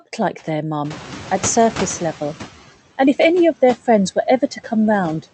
looked like their mum at surface level and if any of their friends were ever to come round,